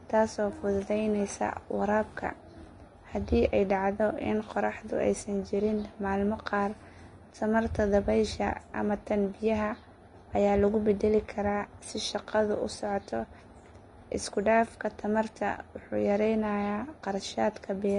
taasoo fududeynaysa waraabka. Haddii ay dhacdo in qoraxdu aysan jirin maalmo qaar, tamarta dabaysha ama tan biyaha ayaa lagu beddeli karaa si shaqadu u socoto. Isku dhafka tamarta wuxuu yareynayaa kharashaadka